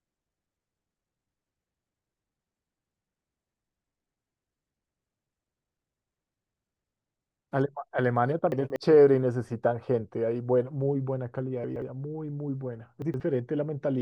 Alema- Alemania también es chévere y necesitan gente. Hay buen- muy buena calidad de vida, muy, muy buena. Es diferente la mentalidad